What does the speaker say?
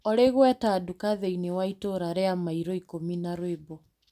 Olĩ gweta nduka thĩiniĩ wa itũra rĩa mairo ikũmi na rwĩmbo .